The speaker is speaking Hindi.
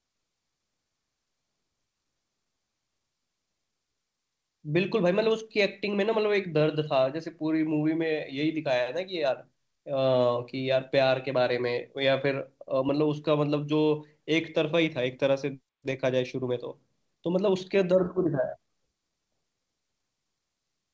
बिल्कुल भाई मतलब उसकी एक्टिंग में ना मतलब एक दर्द था जैसे पूरी मूवी में यही दिखाया है ना कि यार अ, कि यार प्यार के बारे में या फिर अ, मतलब उसका मतलब जो एक तरफा ही था एक तरह से देखा जाए शुरू में तो तो मतलब उसके दर्द को दिखाया